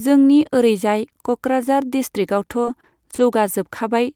जोंनि ओरैजाय क'क्राझार दिसट्रिक्टआवथ' जौगाजोबखाबाय